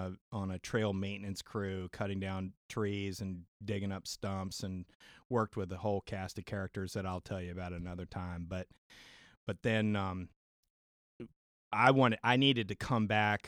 a on a trail maintenance crew, cutting down trees and digging up stumps, and worked with a whole cast of characters that I'll tell you about another time. But but then um, I wanted I needed to come back